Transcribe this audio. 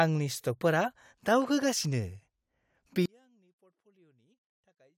आंनि स्तकफोरा दावखोगासिनो! बेयो आंनि प'र्टफलिय'नि थाखाय